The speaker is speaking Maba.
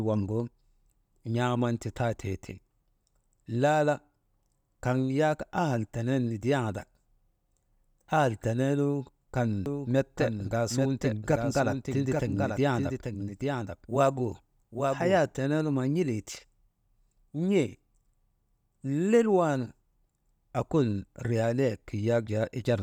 waŋgu n̰aaman ti taatee ti, laala kaŋ yak ahal tenen nidiyanda, ahal tenen kan met ŋaasuŋun tiŋ met gak ŋalak tinditek nidiyandak, waagu hayaa teneenu maa n̰ilii ti, n̰e lel wan akun riyalayek ijarnak